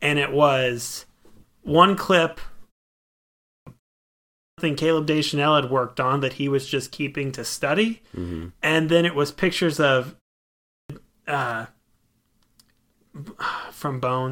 And it was one clip something Caleb Deschanel had worked on that he was just keeping to study. Mm-hmm. And then it was pictures of uh, from Bones.